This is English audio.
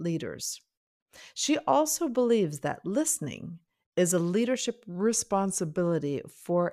leaders. She also believes that listening is a leadership responsibility for